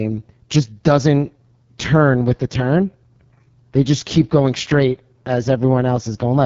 lane just doesn't turn with the turn. They just keep going straight as everyone else is going left.